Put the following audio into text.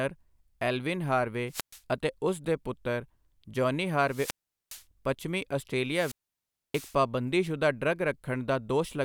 Evelyn Harvey ਅਤੇ ਉਸ ਦੇ ਪੁੱਤਰ ਜੌਨੀ ਹਾਰਵੇ ਪੱਛਮੀ ਆਸਟਰੇਲੀਆ ਪਾਬੰਦੀਸ਼ੁਦਾ ਡਰੱਗ ਰੱਖਣ ਦਾ ਦੋਸ਼